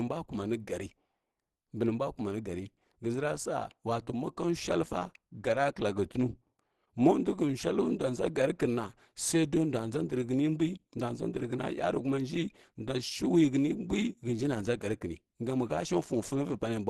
kumani gəri mbinimbua kumani gəra ghəzi ra sa wato makanshualəsa gəra kla həntinu monduihə shualə na nʒa gəri kinina sai dai ndua nʒa ndri hənindui ndua nʒa ndr həna yurutumanji ndua shui nəni mbui ghənji na nza gərikinə gam hə sha sunfuniva pane